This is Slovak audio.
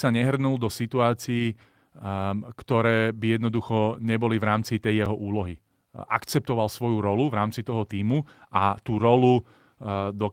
sa nehrnul do situácií, ktoré by jednoducho neboli v rámci tej jeho úlohy akceptoval svoju rolu v rámci toho týmu a tú rolu e,